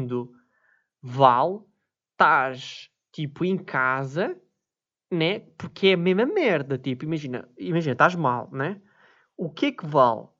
vale estás tipo em casa, né? Porque é a mesma merda, tipo, imagina, imagina, estás mal, né? O que é que vale